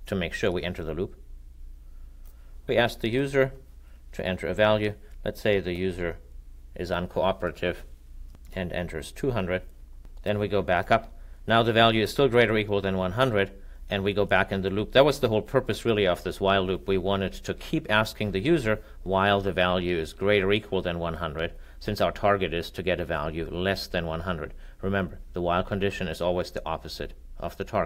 to make sure we enter the loop. We ask the user to enter a value. Let's say the user is uncooperative and enters 200. Then we go back up. Now the value is still greater or equal than 100, and we go back in the loop. That was the whole purpose really of this while loop. We wanted to keep asking the user while the value is greater or equal than 100 since our target is to get a value less than 100. Remember, the while condition is always the opposite of the target.